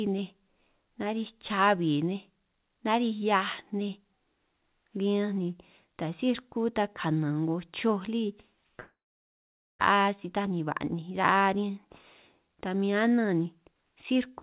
nej, narij chabi nej, naríj hiaj nej, riñan ta sí rkú ta ni kanan 'ngo choj lí ra'a si taj ni ba'ninj ra'a nej, ta min anan ni sí rku